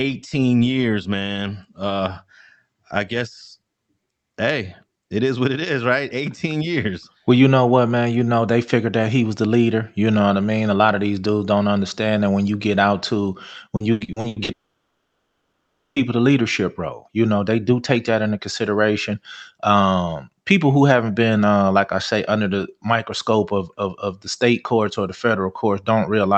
18 years, man. Uh, I guess, hey, it is what it is, right? 18 years. Well, you know what, man? You know, they figured that he was the leader. You know what I mean? A lot of these dudes don't understand that when you get out to when you when you get people the leadership role. You know, they do take that into consideration. Um, people who haven't been, uh, like I say, under the microscope of, of, of the state courts or the federal courts don't realize